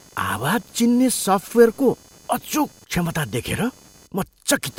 आवाज चिन्ने सफ्टवेयरको अचूक क्षमता देखेर म चकित